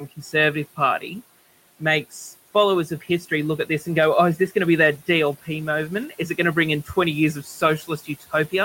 Conservative Party makes followers of history look at this and go, oh, is this going to be their DLP movement? Is it going to bring in 20 years of socialist utopia?